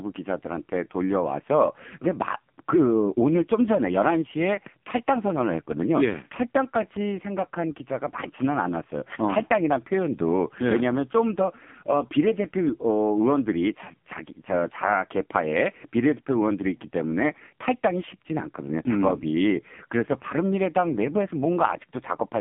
기자들한테 돌려와서 근데 마, 그 오늘 좀 전에 11시에 탈당 선언을 했거든요. 예. 탈당까지 생각한 기자가 많지는 않았어요. 어. 탈당이란 표현도 예. 왜냐하면 좀 더 어, 비례대표 어, 의원들이 자, 자기 자, 자 개파의 비례대표 의원들이 있기 때문에 탈당이 쉽진 않거든요. 작업이 음. 그래서 바른미래당 내부에서 뭔가 아직도 작업할